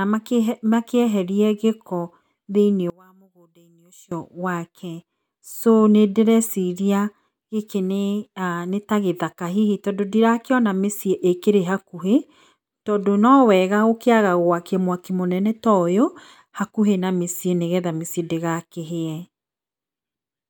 makĩeherie gĩko thĩiniĩ wa mũgũnda -inĩ ũcio wake. So nĩndĩreciria gĩkĩ nĩta gĩthaka hihi tondũ ndĩrakĩona mĩciĩ ĩkĩrĩ hakuhĩ, tondũ no wega gũkĩaga gwakia mwaki mũnene ta ũyũ hakuhĩ na mĩciĩ nĩgetha ndĩgakĩhĩe.